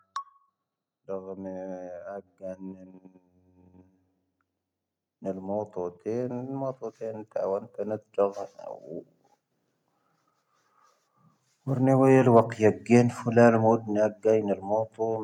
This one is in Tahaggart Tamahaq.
ⵏⴻ ⵀⴰ ⵍⵉⵏ ⵎⴰⵔⵎⵓⵜⵉⴽⵉⵏⵏⴰⵏ.